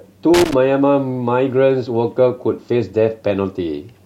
two Myanmar migrants worker could face death penalty